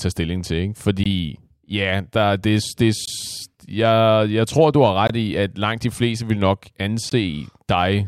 tage stilling til, ikke? Fordi Ja, der, det, det, jeg, jeg tror, du har ret i, at langt de fleste vil nok anse dig,